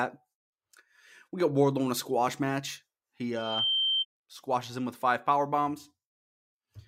that. We got Wardlow in a squash match. He uh, squashes him with five power bombs.